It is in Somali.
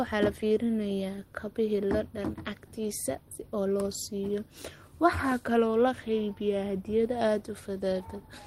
aqoon iyo khibrad. Waxa kale oo tiknoolajiyaddu fududeysay